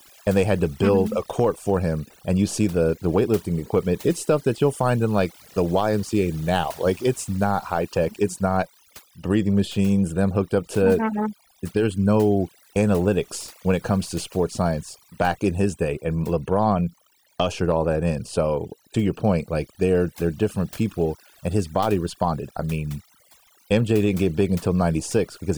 and they had to build mm-hmm. a court for him and you see the the weightlifting equipment it's stuff that you'll find in like the YMCA now like it's not high tech mm-hmm. it's not breathing machines them hooked up to mm-hmm. there's no analytics when it comes to sports science back in his day and LeBron ushered all that in so to your point like they're they're different people and his body responded i mean MJ didn't get big until 96 because